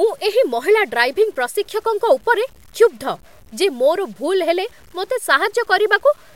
ମୁଁ ଏହି ମହିଳା ଡ୍ରାଇଭିଂ ପ୍ରଶିକ୍ଷକଙ୍କ ଉପରେ କ୍ଷୁବ୍ଧ ଯେ ମୋର ଭୁଲ୍ ହେଲେ ମୋତେ ସାହାଯ୍ୟ କରିବାକୁ